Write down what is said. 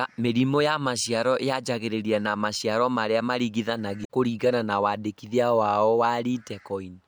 Mĩrimũ ya maciaro yanjagĩrĩria na maciaro marĩa maringithanagio kũringana na wandĩkithie wao wa Litecoin